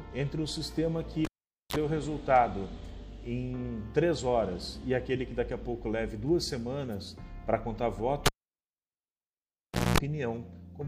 entre um sistema que deu resultado em três horas e aquele que daqui a pouco leve duas semanas para contar voto, opinião como